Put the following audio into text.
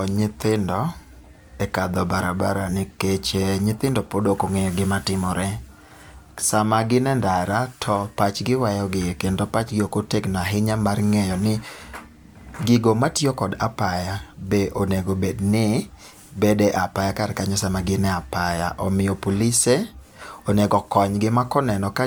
nyithindo e kadho barabara nikeche nyithindo pod ok ong'e gima timore. Sama gin e ndara to pachgi weyogi kendo pachgi okotegno ahinya mar ng'eyo ni gigo matiyo kod apaya be onegobedni bedo e apaya kar kanyo sama gine apaya. Omiyo polise onego konygi ma koneno ka